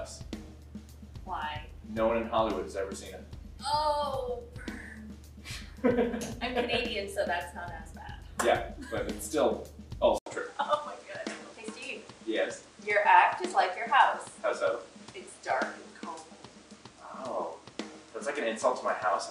house. Why? No one in Hollywood has ever seen it. Oh. I'm Canadian, so that's not as bad. Yeah, but it's still also true. Oh my god. Hey Steve. Yes. Your act is like your house. How so? It's dark and cold. Oh. That's like an insult to my house